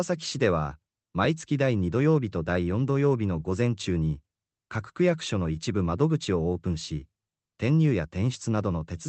崎市では毎月第2土曜日と第4土曜日の午前中に各区役所の一部窓口をオープンし転入や転出などの手続